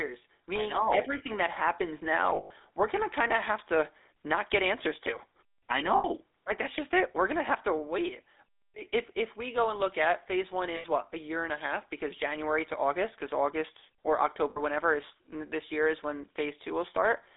years, meaning everything that happens now, we're gonna kind of have to not get answers to. I know. Like that's just it. We're gonna have to wait. If if we go and look at phase one is what a year and a half because January to August because August or October whenever is this year is when phase two will start.